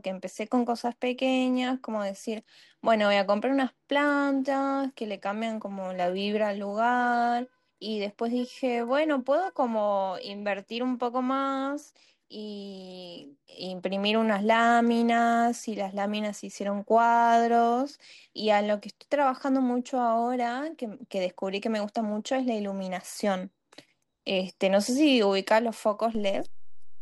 que empecé con cosas pequeñas, como decir, bueno, voy a comprar unas plantas que le cambian como la vibra al lugar. Y después dije, bueno, puedo como invertir un poco más y imprimir unas láminas y las láminas hicieron cuadros. Y a lo que estoy trabajando mucho ahora, que, que descubrí que me gusta mucho, es la iluminación. Este, no sé si ubicás los focos LED,